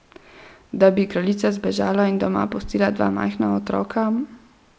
Da bi kraljica zbežala in doma pustila dva majhna otroka?